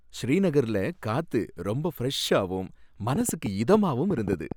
ஸ்ரீநகர்ல காத்து ரொம்ப ஃப்ரெஷாவும் மனசுக்கு இதமாவும் இருந்தது.